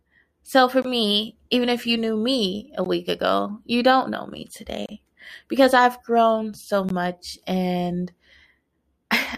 So for me, even if you knew me a week ago, you don't know me today because I've grown so much. And I